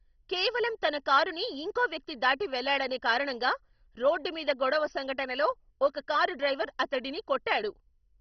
కేవలం తన కారుని ఇంకో వ్యక్తి దాటి వెళ్ళాడనే కారణంగా రోడ్డు మీద గొడవ సంఘటనలో ఒక కారు డ్రైవర్ అతడిని కొట్టాడు.